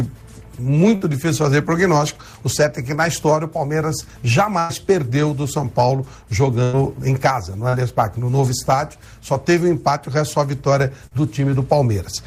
muito difícil fazer prognóstico. O certo é que na história o Palmeiras jamais perdeu do São Paulo jogando em casa, no Allianz Parque, no novo estádio. Só teve um empate, o resto só a vitória do time do Palmeiras.